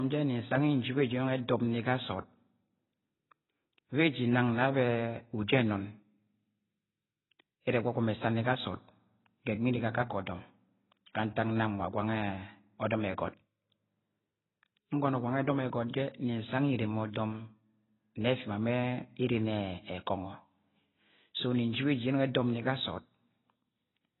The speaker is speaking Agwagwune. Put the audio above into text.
jẹ nni nsang yi nji beji yẹ ẹnọng ẹdọp ni ga sood beji nang na abẹ uji ẹnọn ẹrẹ egwagwama ẹssa ni ga sọọd ga ẹgbi nre ga akakẹ ọdọm ga ntak nam wa gwang ẹ ọdọm ẹgọt ngọnọ gwang ọdọm ẹgọt jẹ nni nsang yẹ nreme ọdọm nẹ ẹfimẹ man ere ni ẹkọngo, so nní nji beji yẹ ẹnung ẹdọp ni ga sọọd